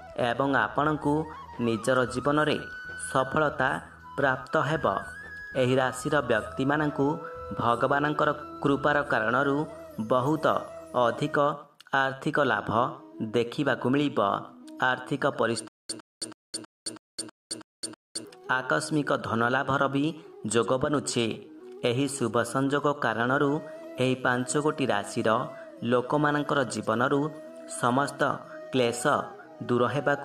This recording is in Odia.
ଏବଂ ଆପଣଙ୍କୁ ନିଜର ଜୀବନରେ ସଫଳତା ପ୍ରାପ୍ତ ହେବ ଏହି ରାଶିର ବ୍ୟକ୍ତିମାନଙ୍କୁ ଭଗବାନଙ୍କର କୃପାର କାରଣରୁ ବହୁତ ଅଧିକ ଆର୍ଥିକ ଲାଭ ଦେଖିବାକୁ ମିଳିବ ଆର୍ଥିକ ପରିସ୍ଥିତି ଆକସ୍ମିକ ଧନଲାଭର ବି ଯୋଗ ବନୁଛି ଏହି ଶୁଭ ସଂଯୋଗ କାରଣରୁ ଏହି ପାଞ୍ଚ ଗୋଟି ରାଶିର ଲୋକମାନଙ୍କର ଜୀବନରୁ ସମସ୍ତ କ୍ଲେଶ ଦୂର ହେବାକୁ